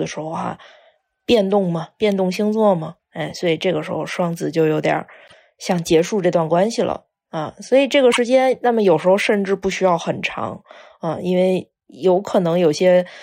的时候，哈，变动嘛，变动星座嘛，哎，所以这个时候双子就有点想结束这段关系了啊。所以这个时间，那么有时候甚至不需要很长啊，因为有可能有些